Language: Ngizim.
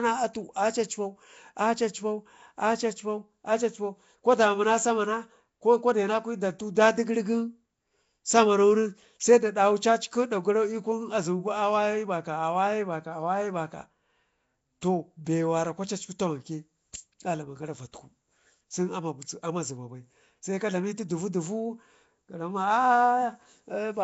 na atu a cacpa a cacpau acacpau kwa damin samanan ko kwa dena kun dantu ɗaɗi gərin gən samano nen se da dawe cacci kwedog garau l'kun azymgu a wayau l'baka awaye ba ka awaye cacpu tanwanke a dlaman gara datku sen amma zeba bai se a dlamitu duu cia